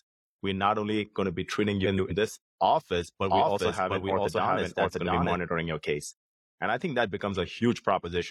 we're not only going to be treating you in this office, but we also have an orthodontist that's going to be monitoring your case. And I think that becomes a huge proposition.